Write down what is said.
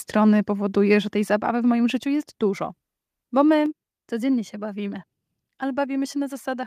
strony powoduje, że tej zabawy w moim życiu jest dużo, bo my codziennie się bawimy, ale bawimy się na zasadach